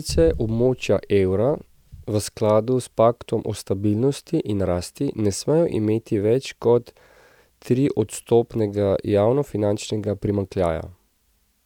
območja evra v skladu s paktom o stabilnosti in rasti ne smejo imeti več kot triodstotnega javnofinančnega primanjkljaja.